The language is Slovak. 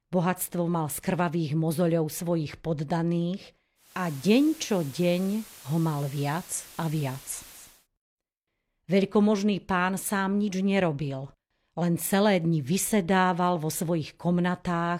Bohatstvo mal z krvavých mozoľov svojich poddaných a deň čo deň ho mal viac a viac. Veľkomožný pán sám nič nerobil, len celé dni vysedával vo svojich komnatách